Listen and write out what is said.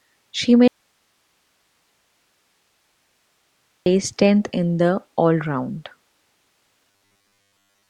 She made placed tenth in the all-around.